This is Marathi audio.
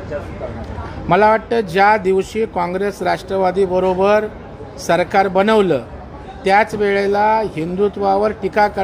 चर्चा सुद्धा मला वाटतं ज्या दिवशी काँग्रेस राष्ट्रवादीबरोबर सरकार बनवलं त्याच वेळेला हिंदुत्वावर टीका